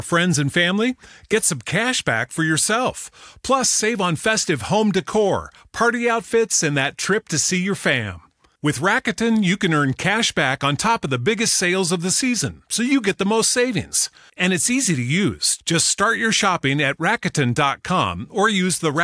friends and family? Get some cash back for yourself. Plus, save on festive home decor, party outfits, and that trip to see your fam. With Rakuten, you can earn cash back on top of the biggest sales of the season, so you get the most savings. And it's easy to use. Just start your shopping at Rakuten.com or use the